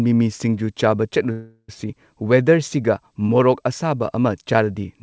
ꯃꯤꯃꯤ ꯁꯤꯡꯖꯨ ꯆꯥꯕ ꯆꯠꯂꯨꯁꯤ ꯋꯦꯗꯔꯁꯤꯒ ꯃꯣꯔꯣꯛ ꯑꯁꯥꯕ ꯑꯃ ꯆꯥꯔꯗꯤ